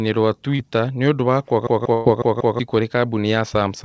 rũa tũita niũndu wa kwaga kũrĩĩ kambuni ya samsung